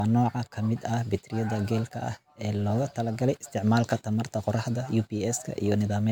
noca miid aah batriyada gel ka aah o logatalagalay isticmalaka tamarta Qoraxda iyo peska iyo nadhamyada